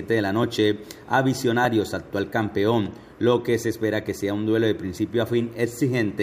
7 de la noche a Visionarios, actual campeón, lo que se espera que sea un duelo de principio a fin exigente.